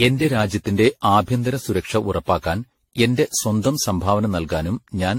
എന്റെ രാജ്യത്തിന്റെ ആഭ്യന്തര സുരക്ഷ ഉറപ്പാക്കാൻ എന്റെ സ്വന്തം സംഭാവന നൽകാനും ഞാൻ